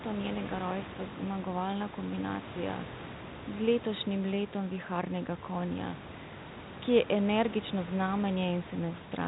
njenega rojstva zmagovalna kombinacija z letošnjim letom viharnega konja, ki je energično znamenje in se ne